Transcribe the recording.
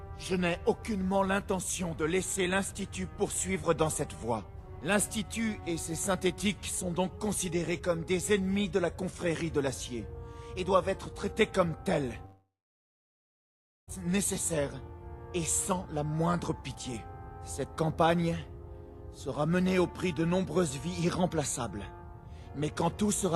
Je n'ai aucunement l'intention de laisser l'Institut poursuivre dans cette voie. L'Institut et ses synthétiques sont donc considérés comme des ennemis de la confrérie de l'acier et doivent être traités comme tels, nécessaire et sans la moindre pitié. Cette campagne sera menée au prix de nombreuses vies irremplaçables. Mais quand tout sera